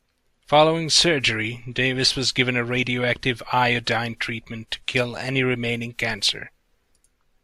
Following surgery, Davis was given a radioactive iodine treatment to kill any remaining cancer.